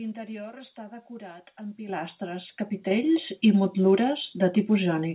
L'interior està decorat amb pilastres, capitells i motlures de tipus jònic.